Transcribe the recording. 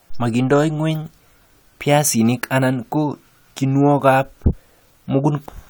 Mokindo ngweny biaisinik anan ko kinuokab mukunkok.